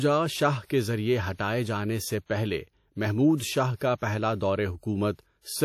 شجاع شاہ کے ذریعے ہٹائے جانے سے پہلے محمود شاہ کا پہلا دور حکومت